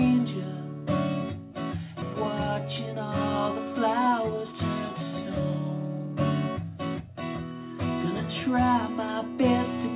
Got of watching all the flowers turn to stone. Gonna try my best to